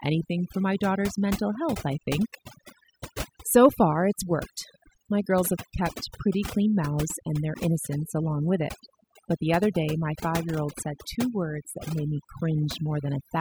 Anything for my daughter's mental health, I think. So far, it's worked. My girls have kept pretty clean mouths and their innocence along with it. But the other day, my five year old said two words that made me cringe more than a